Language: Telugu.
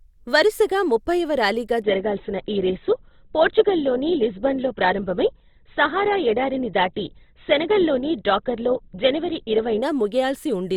వరుసగా ముప్పైవ ర్యాలీగా జరగాల్సిన ఈ రేసు, పోర్చుగల్లోని లిస్బన్లో ప్రారంభమై, సహారా ఎడారిని దాటి సెనెగల్లోని డాకర్లో జనవరి ఇరవైన ముగియాల్సి